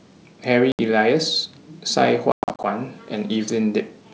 Harry Elias Sai Hua Kuan and Evelyn Lip